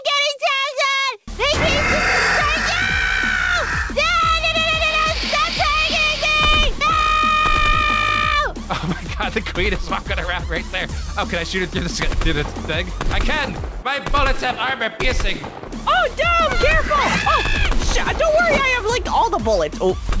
the queen is walking around right there. Oh, can I shoot it through this, through this thing? I can! My bullets have armor piercing! Oh, damn! Careful! Oh, shit! Don't worry, I have, like, all the bullets. Oh,